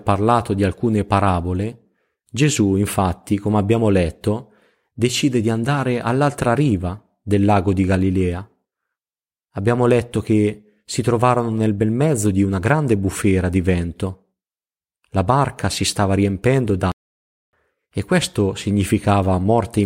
parlato di alcune parabole, Gesù, infatti, come abbiamo letto, decide di andare all'altra riva del lago di Galilea. Abbiamo letto che si trovarono nel bel mezzo di una grande bufera di vento. La barca si stava riempendo d'acqua e questo significava morte